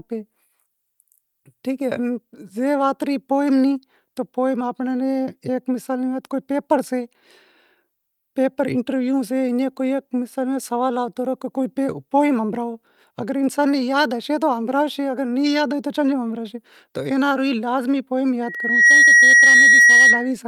کھپے، ٹھیک اے، ہے وات پوئیم ری، اگر انسان نیں یاد ہوشے تو ہنبھڑاشے، نیں یاد ہوشے تو چم ہنڑاشے، پیپراں میں بھی سوال آشیں تو شوں